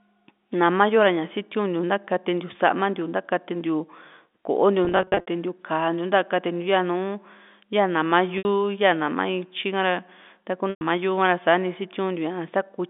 nama yó ra ña sitiuntiu ntakatentiu samantiu ntakatentiu ko´o ntiu ntakatentiu ka´a ntiu takatentiu yanu ya nama yúu ya nama ítyika ra taku nama yúu ka´ra sani sitiuntiou ña sakutyintiu